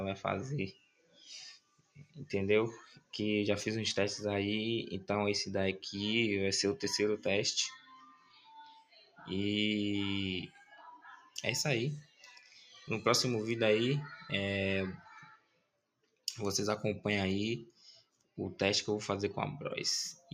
vai fazer. Entendeu? Que já fiz uns testes aí, então esse daqui vai ser o terceiro teste. E é isso aí. No próximo vídeo aí, é... vocês acompanham aí o teste que eu vou fazer com a Bros.